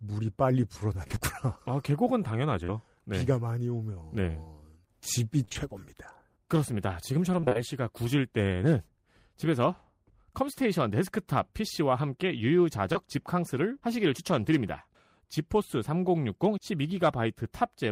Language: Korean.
물이 빨리 불어나겠구나. 아, 계곡은 당연하죠. 네. 비가 많이 오면 네. 집이 최고입니다. 그렇습니다. 지금처럼 날씨가 굳을 때는 집에서 컴스테이션 데스크탑 PC와 함께 유유자적 집캉스를 하시기를 추천드립니다. 지포스 3060 12GB 탑재로